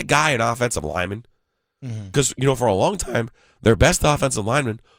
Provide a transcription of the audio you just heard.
guy an offensive lineman? Because, mm-hmm. you know, for a long time, their best offensive lineman